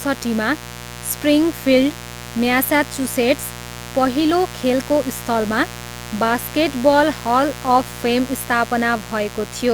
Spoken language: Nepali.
उन्सट्ठीमा, स्प्रिङफिल्ड, म्यासाचुसेट्स, पहिलो खेलको स्थलमा बास्केटबल हल अफ फेम स्थापना भएको थियो।